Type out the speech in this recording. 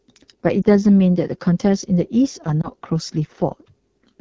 but it doesn't mean that the contests in the East are not closely fought